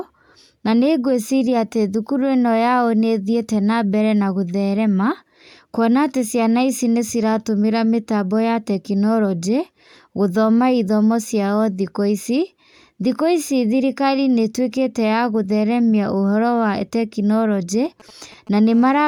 Na nĩ ngwĩciria atĩ thukuru ĩno yao nĩ ĩthiĩte na mbere na gũtherema kuona atĩ ciana ici nĩ ciratũmĩra mĩtambo ya tekinoronjĩ gũthoma ithomo ciao thikũ ici. Thikũ ici thirikari nĩ ĩtuĩkĩte ya gũtheremia ũhoro wa tekinoronjĩ, na nĩ